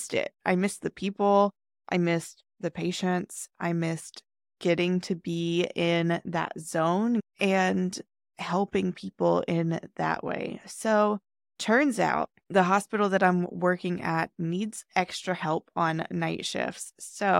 it. I missed the people. I missed the patients. I missed getting to be in that zone and helping people in that way. So Turns out the hospital that I'm working at needs extra help on night shifts. So